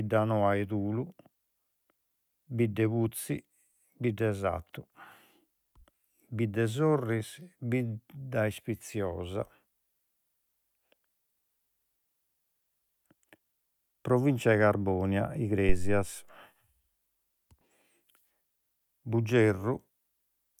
Biddanoa 'e Tulu Biddeputzi Biddesatu Biddesorris Biddaspitziosa Provinzia de Carbònia- Igrèsias Bugerru